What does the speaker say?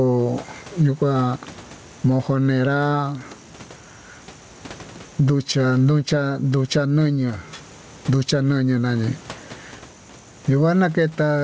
yuu kuá nonjonerá nducha nuchá, nucha noñió nucha noñio nani, nuu kuan naketa